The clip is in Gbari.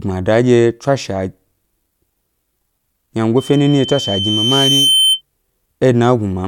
gbmada nɗye tswashe a wyangofe nini nɗye tswashe gi mi mari é dna e gnuma